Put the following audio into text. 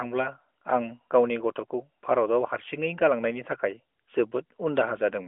थांब्ला आं गावनि गथ'खौ भारतआव हारसिङै गालांनायनि थाखाय जोबोद उनदाहा जादोंमोन।